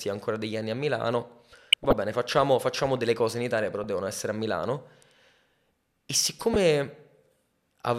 stia ancora degli anni a Milano, va bene, facciamo, facciamo delle cose in Italia però devono essere a Milano. E siccome